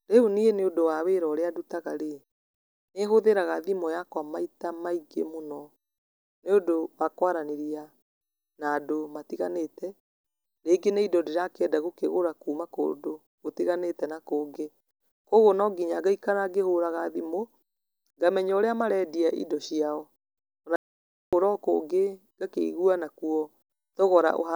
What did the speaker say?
Rĩu niĩ nĩ ũndũ wa wĩra ũrĩa ndutaga rĩ, nĩ hũthĩraga thimũ yakwa maita maingĩ mũno, nĩ ũndũ wa kwaranĩria na andũ matiganĩte, rĩngĩ nĩ indo ndĩrakĩenda gũkĩgũra kuuma kũndũ gũtiganĩte na kũngĩ, kwoguo no nginya ngaikara ngĩhũraga thimũ, ngamenya ũrĩa marendia indo ciao, na ngahũra o kũngĩ ngakĩigwa nakuo thogora